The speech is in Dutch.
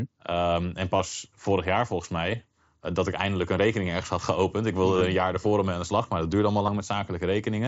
Ehm, en pas vorig jaar volgens mij, eh, dat ik eindelijk een rekening ergens had geopend. Ik wilde een jaar ervoor mee aan de slag, maar dat duurde allemaal lang met zakelijke rekeningen.